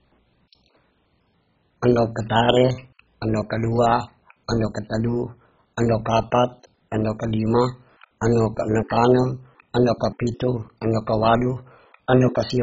Endo katare endo kadua endo katedu endo ka apat endo kadima endo ka anem endo ka pitu endo ka wadu endo ka siou